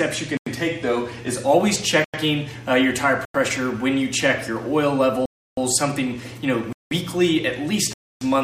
steps you can take though is always checking uh, your tire pressure when you check your oil levels, something you know weekly, at least